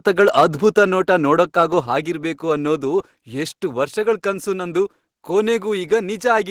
ಪರ್ವತಗಳ್ ಅದ್ಭುತ ನೋಟ ನೋಡಕ್ಕಾಗೋ ಹಾಗಿರ್ಬೇಕು ಅನ್ನೋದು ಎಷ್ಟ್ ವರ್ಷಗಳ್ ಕನ್ಸು ನಂದು, ಕೊನೆಗೂ ಈಗ್ ನಿಜ